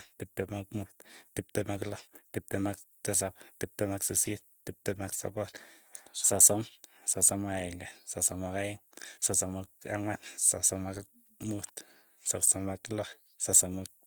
tiptem ak muut, tiptem ak loo, tiptem ak tisap, tiptem ak sisiit, tiptem ak sogol, sosom, sosom a'aenge, sosom ak aeng', sosom ak ang'wan, sosom ak muut, sosom ak loo, sosom ak